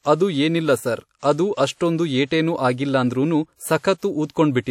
ಅದು ಏನಿಲ್ಲ ಸರ್ ಅದು ಅಷ್ಟೊಂದು ಏಟೇನೂ ಆಗಿಲ್ಲಂದ್ರೂನು ಸಖತ್ತು ಊದ್ಕೊಂಡ್ಬಿಟ್ಟಿದೆ